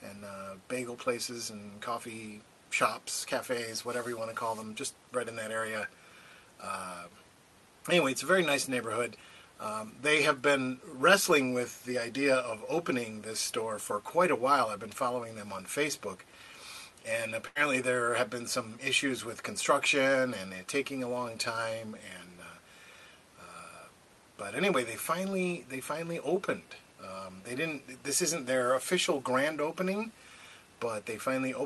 and uh, bagel places and coffee shops, cafes, whatever you want to call them, just right in that area. Uh, anyway, it's a very nice neighborhood. Um, they have been wrestling with the idea of opening this store for quite a while. I've been following them on Facebook. And apparently there have been some issues with construction and it taking a long time. And uh, uh, But anyway, they finally, they finally opened. Um, they didn't, this isn't their official grand opening, but they finally opened their